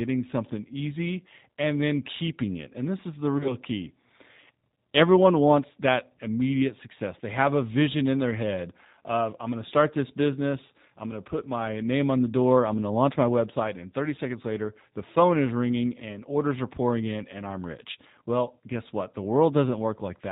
getting something easy and then keeping it and this is the real key Everyone wants that immediate success. They have a vision in their head of I'm going to start this business, I'm going to put my name on the door, I'm going to launch my website, and 30 seconds later, the phone is ringing and orders are pouring in and I'm rich. Well, guess what? The world doesn't work like